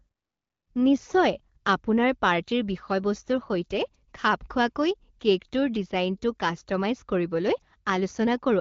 নিশ্চয়! আপোনাৰ পাৰ্টিৰ বিষয়বস্তুৰ সৈতে খাপ খোৱাকৈ কে'কটোৰ ডিজাইনটো কাষ্ট'মাইজ কৰিবলৈ আলোচনা কৰোঁ